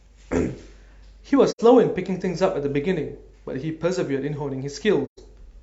he was slow in picking things up at the beginning but he persevered in honing his skills